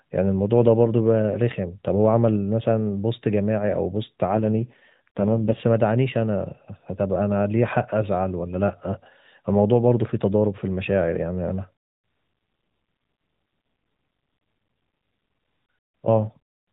يعني الموضوع ده برضو بقى رخم طب هو عمل مثلا بوست جماعي او بوست علني تمام بس ما دعانيش انا هتبقى انا ليه حق ازعل ولا لا الموضوع برضو فيه تضارب في المشاعر يعني انا اه